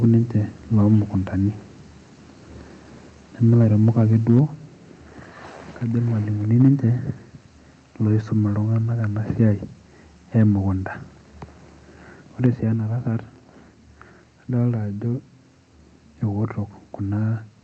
ninche loo mukuntani, nemee ilairemok ake duo, kajo ilmalimuni ninche oisomare ena siai emukunta, ore sii enkae adolita ajo eoto kuna